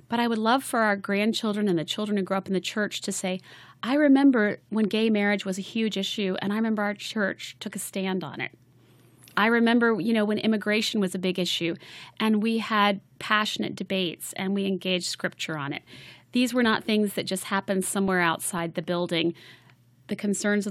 But I would love for our grandchildren and the children who grow up in the church to say, I remember when gay marriage was a huge issue, and I remember our church took a stand on it. I remember, you know, when immigration was a big issue and we had passionate debates and we engaged scripture on it. These were not things that just happened somewhere outside the building. The concerns of